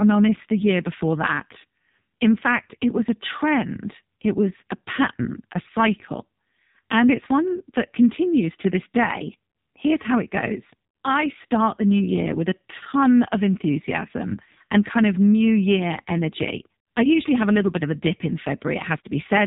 I'm honest, the year before that. In fact, it was a trend, it was a pattern, a cycle. And it's one that continues to this day. Here's how it goes I start the new year with a ton of enthusiasm and kind of new year energy. I usually have a little bit of a dip in February, it has to be said,